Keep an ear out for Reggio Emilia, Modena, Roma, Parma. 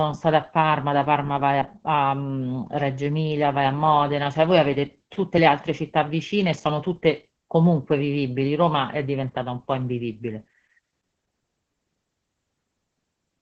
sono stata a Parma, da Parma vai a, a, mm, Reggio Emilia, vai a Modena, cioè voi avete tutte le altre città vicine e sono tutte comunque vivibili. Roma è diventata un po' invivibile,